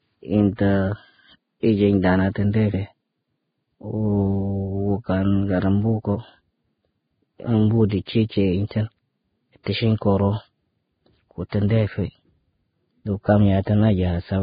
intaa. Iɟiɲ dana ti ndefe, woo kan garambuu ko. Ambude cice in ta. Tiʃiŋg koro koto ndeefe. Ndokam yaatə naɟaa samat,